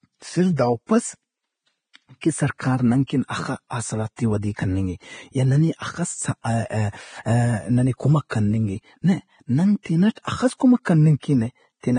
صرف دا ہُپّس کہ سرکار نن کن ہخہ آسراتی ودی کننگ اے۔ یا ننے ہخس سَ-ا-ا-ا- ننے کمک کننگ اے۔ نہ نن تنٹ ہخس کمک کننگ کینہ تینا